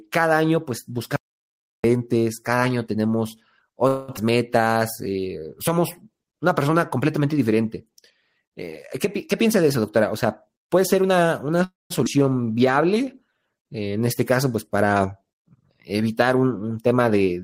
cada año pues buscamos diferentes, cada año tenemos otras metas, eh, somos una persona completamente diferente. Eh, ¿qué, piensa de eso, doctora? O sea, ¿puede ser una, solución viable? en este caso, pues para evitar un, tema de,